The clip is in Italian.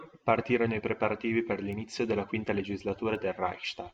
partirono i preparativi per l'inizio della quinta legislatura del Reichstag.